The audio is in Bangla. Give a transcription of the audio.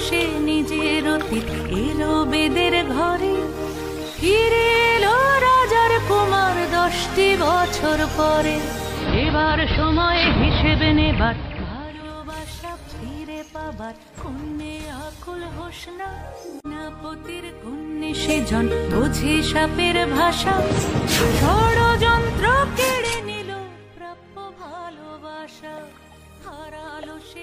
সে নিজের অতীত এলো বেদের ঘরে ফিরে এলো রাজার কুমার দশটি বছর পরে এবার সময় হিসেবে নেবার ভালোবাসা ফিরে পাবার কন্যে আকুল হোসনা না পতির সেজন বোঝে সাপের ভাষা ষড়যন্ত্র কেড়ে নিল প্রাপ্য ভালোবাসা হারালো সে